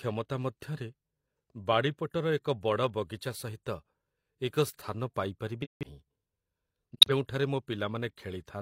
କ୍ଷମତା ମଧ୍ୟରେ ବାଡ଼ିପଟର ଏକ ବଡ଼ ବଗିଚା ସହିତ ଏକ ସ୍ଥାନ ପାଇପାରିବି ନାହିଁ, ଯେଉଁଠାରେ ମୋ ପିଲାମାନେ ଖେଳିଥାନ୍ତେ